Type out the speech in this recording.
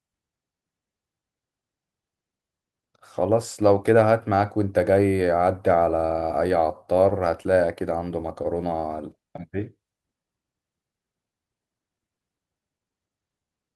خلاص لو كده هات معاك وانت جاي عدي على اي عطار هتلاقي اكيد عنده مكرونة الألوان دي.